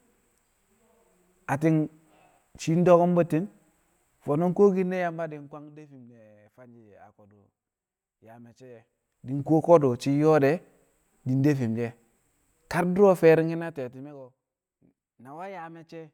Atti̱n shii dokum bu̱tti̱n fo̱no̱ kuwokin ne̱ Yamba di̱ kwang di̱ de fi̱m ne̱ fanshe̱ a ko̱du̱ yaa me̱cce̱ di̱ kuwo ko̱du̱ shi̱ yo̱o̱ de̱ shi̱ de fi̱m she̱ kar du̱ro̱ fe̱ri̱ngki̱n a te̱ti̱me̱ ko̱ na we̱ yaa me̱cce̱